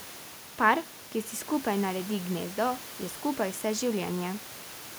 Par, ki si skupaj naredi gnezdo, je skupaj vse življenje.